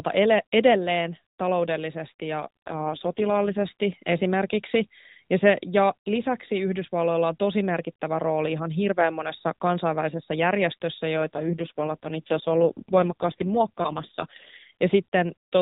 ele- edelleen taloudellisesti ja äh, sotilaallisesti esimerkiksi. Ja, se, ja lisäksi Yhdysvalloilla on tosi merkittävä rooli ihan hirveän monessa kansainvälisessä järjestössä, joita Yhdysvallat on itse asiassa ollut voimakkaasti muokkaamassa. Ja sitten